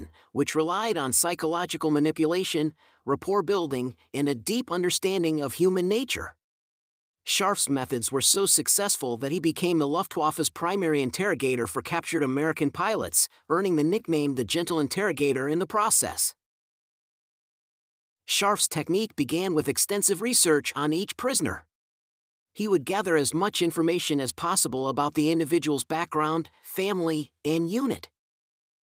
which relied on psychological manipulation, rapport building, and a deep understanding of human nature. Scharff's methods were so successful that he became the Luftwaffe's primary interrogator for captured American pilots, earning the nickname the Gentle Interrogator in the process. Scharff's technique began with extensive research on each prisoner he would gather as much information as possible about the individual's background, family, and unit.